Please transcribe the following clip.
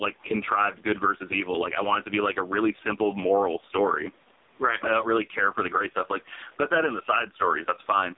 like contrived good versus evil. Like I want it to be like a really simple moral story. Right. I don't really care for the gray stuff. Like put that in the side stories, that's fine.